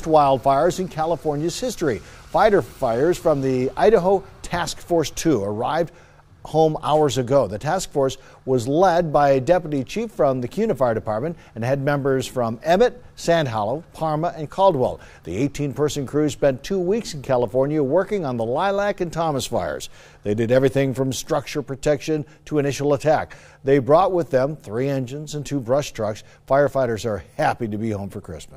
wildfires in California's history. Fighter fires from the Idaho Task Force 2 arrived home hours ago. The task force was led by a deputy chief from the Kuna Fire Department and had members from Emmett, Sand Hollow, Parma, and Caldwell. The 18 person crew spent two weeks in California working on the Lilac and Thomas fires. They did everything from structure protection to initial attack. They brought with them three engines and two brush trucks. Firefighters are happy to be home for Christmas.